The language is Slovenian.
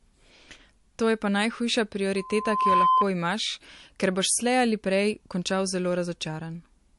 To je pa najhujša prioriteta, ki jo lahko imaš, ker boš slej ali prej končal zelo razočaran.